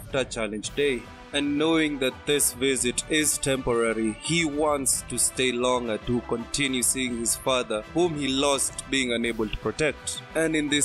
after challenge day. And knowing that this visit is temporary, he wants to stay longer to continue seeing his father, whom he lost being unable to protect. And in this